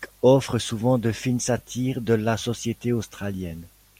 offrent souvent de fines satires de la société australienne.